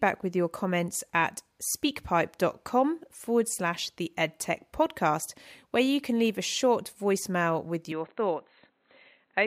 with your comments at speakpipe.com forward slash the edtech podcast, where you can leave a short voicemail with your thoughts.